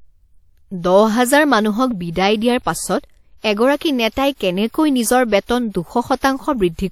দহ হাজাৰ মানুহক বিদায় দিয়াৰ পাছত এগৰাকী নেতাই কেনেকৈ নিজৰ বেতন দুশ শতাংশ বৃদ্ধি